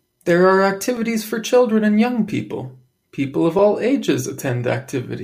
There are activities for children and young people: people of all ages attend activities.